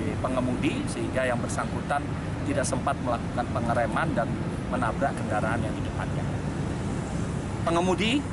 pengemudi sehingga yang bersangkutan tidak sempat melakukan pengereman dan menabrak kendaraan yang di depannya. Pengemudi